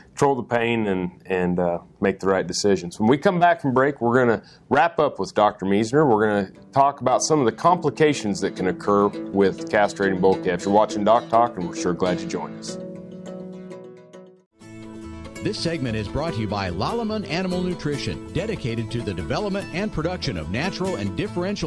control the pain and, and uh, make the right decisions. When we come back from break, we're going to wrap up with Dr. Miesner. We're going to talk about some of the complications that can occur with castrating bull calves. You're watching Doc Talk, and we're sure glad you joined us. This segment is brought to you by Lallemand Animal Nutrition, dedicated to the development and production of natural and differential